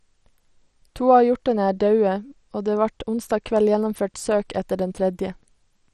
To av hjortane er daude, og det vart onsdag kveld gjennomført søk etter den tredje.